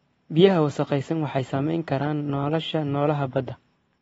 Biyaha wasakhaysan waxay saameyn karaan nolosha noolaha badda.